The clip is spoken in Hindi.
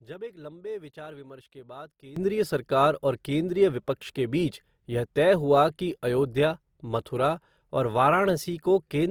जब एक लंबे विचार विमर्श के बाद, केन्द्रीय सरकार, और केन्द्रीय विपक्ष के बीच, यह तय हुआ कि अयोध्या, मथुरा, और वाराणसी को,